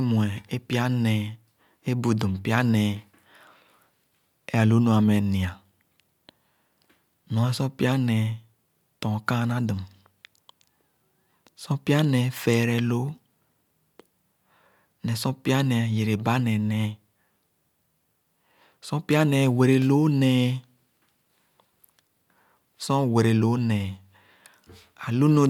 gbimue é pya nēē, é bu dum pya nēē, ébu dum pya nēē é lu nu ā meh nia nɔr sor pya nēē tɔn kāāná dum. Sor pya nēē fereloo ne sor pya nēē yereba ne nēē. Sor pya nee weseloo nēē, sor ō wereloo nee alu nu